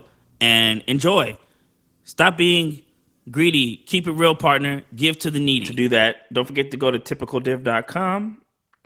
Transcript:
And enjoy. Stop being greedy. Keep it real, partner. Give to the needy. To do that, don't forget to go to typicaldiv.com